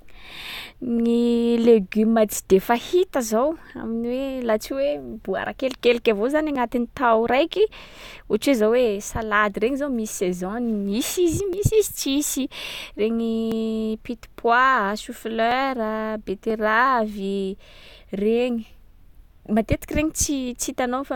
Gny légume tsy de fahita zao amin’ny hoe- laha tsy hoe boara kelikeliky avao zany agnatin’ny tao raiky, ohatry hoe zao hoe salady regny zao misy saison-ny misy izy, misy izy tsisy. Regny pit pois a, choux-fleur a, beteravy, reny. Matetiky regny tsy- tsy hitanao fa